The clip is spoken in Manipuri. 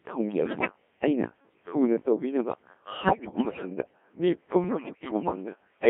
ꯊꯧꯃꯤ ꯑꯗꯨꯗ ꯑꯩꯅ ꯊꯨꯅ ꯇꯧꯕꯤꯅꯕ ꯍꯥꯏꯔꯨꯕ ꯃꯇꯝꯗ ꯃꯤ ꯄꯨꯝꯅꯃꯛꯀꯤ ꯃꯃꯥꯡꯗ